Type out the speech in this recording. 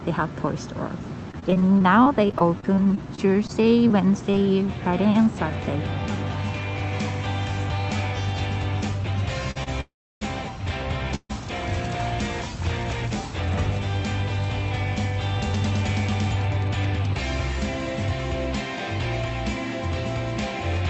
they have toy store. And now they open Tuesday, Wednesday, Friday, and Saturday.